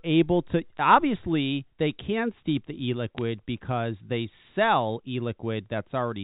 able to. Obviously, they can steep the e-liquid because they sell e-liquid that's already